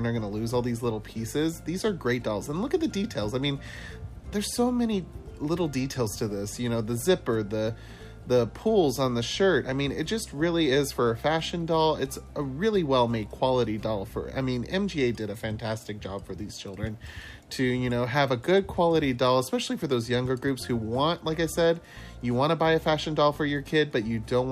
are going to lose all these little pieces, these are great dolls. And look at the details. I mean, there's so many little details to this, you know, the zipper, the the pools on the shirt. I mean, it just really is for a fashion doll. It's a really well made quality doll for I mean, MGA did a fantastic job for these children to, you know, have a good quality doll, especially for those younger groups who want, like I said, you want to buy a fashion doll for your kid, but you don't